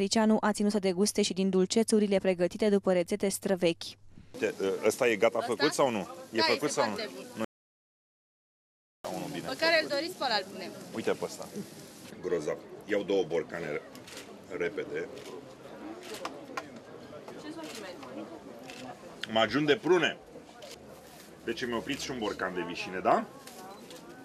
Tăricianu a ținut să deguste și din dulcețurile pregătite după rețete străvechi. Ă, ăsta e gata Asta? făcut sau nu? E da, făcut e sau nu? Bun. Nu Era unul bine Pe care făcut. îl doriți pe ăla punem. Uite pe ăsta. Grozav. Iau două borcane repede Majun de prune. Deci mi oprit și un borcan de vișine, da?